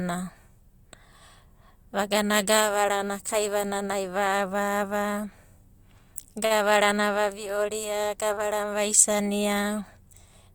a'ana, vagana gavarana kaivananai va ava gavarana va vioria, gavarana vaisania.